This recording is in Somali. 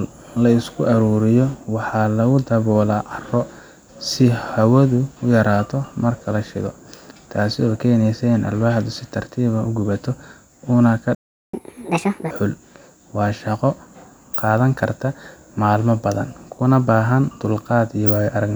isku ururiyo, waxaa lagu daboolaa carro si hawadu u yarato marka la shido, taasoo keenaysa in alwaaxdu si tartiib ah u gubato, uuna ka dhasho dhuxul. Waa shaqo qaadan karta maalmo badan, kuna baahan dulqaad iyo waayo-aragnimo